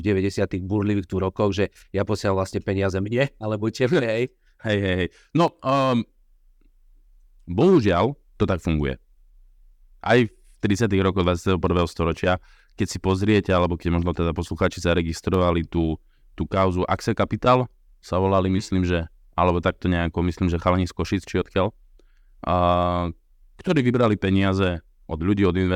v 90. burlivých tu rokoch, že ja posielam vlastne peniaze mne, alebo tebe, hej. Hej, hej, hej. No, um, bohužiaľ, to tak funguje. Aj v 30. rokoch 21. storočia, keď si pozriete, alebo keď možno teda poslucháči zaregistrovali tú, tú kauzu Axel Capital, sa volali, mhm. myslím, že alebo takto nejako, myslím, že chalani z Košic či odkiaľ, a, ktorí vybrali peniaze od ľudí, od